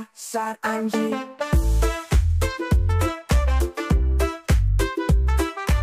Dasar anjing